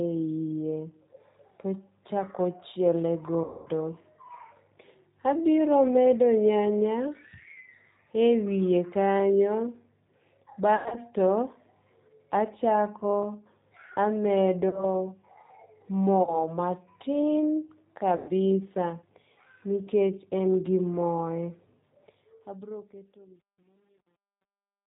eiye, to achako c hiele godo. Abiro medo nyanya ewiye kanyo basto achako amedo mo matin kabisa nikech en gimore. Abiro keto gik ma onego okete